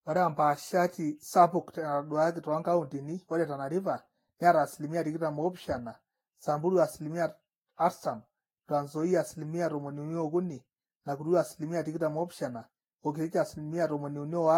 ore empaashati sapuk netaduaaki toonkauntini ore tana river neeta asilimia tikitam oopishana, samburu asilimia artam, tranzoia asilimia tomoniuni ookuni, nakuru asilia tikitam oopishana, o kericho asilimia tomoniuni